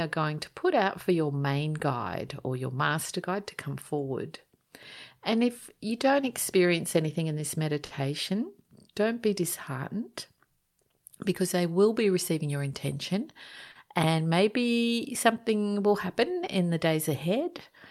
are going to put out for your main guide or your master guide to come forward. And if you don't experience anything in this meditation, don't be disheartened because they will be receiving your intention and maybe something will happen in the days ahead.